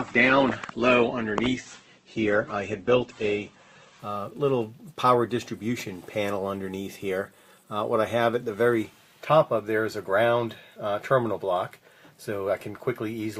off down low underneath here, I had built a uh, little power distribution panel underneath here. Uh, what I have at the very top of there is a ground uh, terminal block so I can quickly, easily,